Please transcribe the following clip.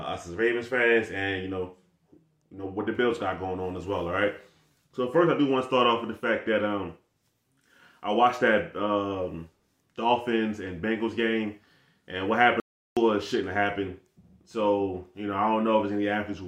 us as Ravens fans, and you know, you know what the Bills got going on as well. All right. So first, I do want to start off with the fact that um, I watched that um, Dolphins and Bengals game, and what happened Tua shouldn't have happened. So you know, I don't know if there's any athletes who